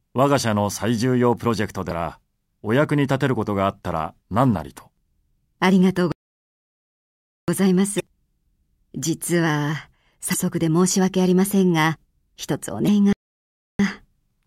我が社の最重要プロジェクトらお役に立てることがあったら何なりとありがとうございます実は早速で申し訳ありませんが、一つお願いが。